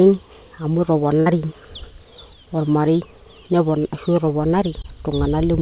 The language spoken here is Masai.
amu etoponari ormarei ashu etoponari iltung'anak